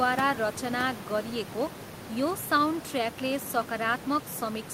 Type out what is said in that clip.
रचना गरिएको यो साउन्डट्र्याकले सकारात्मक समीक्षा